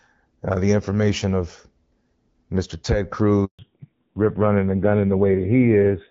uh, the information of Mr. Ted Cruz rip running and gunning the way that he is.